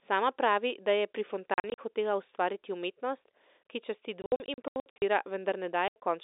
Sama pravi, da je pri Fontani hotela ustvariti umetnost, ki časti dvom in provocira, vendar ne daje